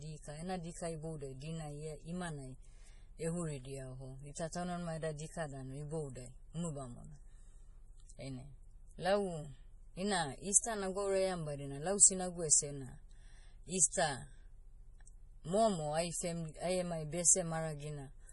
dika, ena dika iboudiai dina ia imanai, ehuridia oho. Ita taunimanima eda dika danu iboudai, unu bamona. Dainai, lau, ina easter na gwauraiam badina lau sinagu ese na, easter, momo ai fem- ai emai bese maragina,